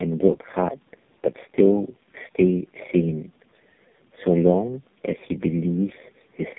and work hard but still stay sane so long as he believes his